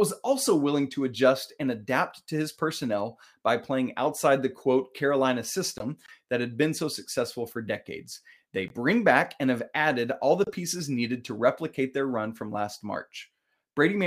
was also willing to adjust and adapt to his personnel by playing outside the quote Carolina system that had been so successful for decades. They bring back and have added all the pieces needed to replicate their run from last March. Brady